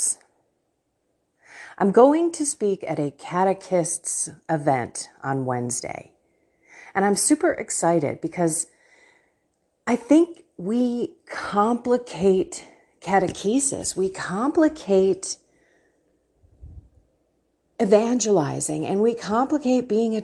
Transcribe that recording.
I'm going to speak at a catechists event on Wednesday. And I'm super excited because I think we complicate catechesis, we complicate evangelizing, and we complicate being a